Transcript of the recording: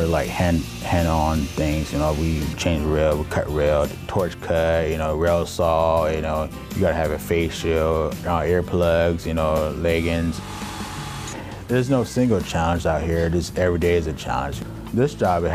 like hand hand on things, you know. We change rail, we cut rail, torch cut, you know, rail saw, you know. You gotta have a face shield, you uh, know, earplugs, you know, leggings. There's no single challenge out here. Just every day is a challenge. This job it